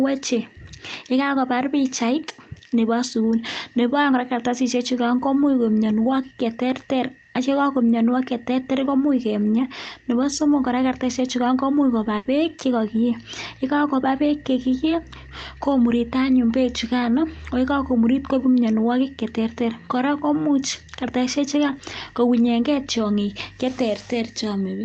achek yekakobar pichait nebo suun nebo kartasisiek chugai komuch koib mianwokik cheterter atya kokakoib mianwokik cheterter komuch kemian nebo somok kora komuch koba beek chekakie yekakoba beek chekiee komurita nayun beek chugan yekakomurit koib mianwokik cheterter kora komuch kartasisiek cho kounyengei tiongik cheterter cheome